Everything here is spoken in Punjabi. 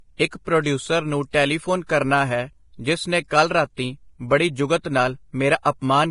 ਇਕ ਪ੍ਰੋਡੀਊਸਰ ਨੂੰ ਟੈਲੀਫੋਨ ਕਰਨਾ ਹੈ ਜਿਸ ਨੇ ਕੱਲ੍ਹ ਰਾਤੀਂ ਬੜੀ ਜੁਗਤ ਨਾਲ ਮੇਰਾ ਅਪਮਾਨ